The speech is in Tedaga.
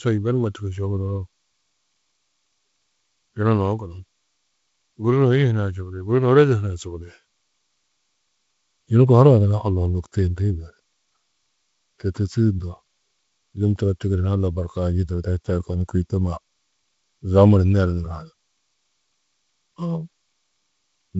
turo yibenumo tûrtu togusoo, yunu nuu gunú, guru ni ôune hunã čubudi guru ni ôreze hunã čubudi, yunu kohurã gunna hulu hulktiyindi, to tûrtu du luar. Yum turo tigiri ALLA barkaanji nar, tani kôi temma zamuru ner nuru hadar uū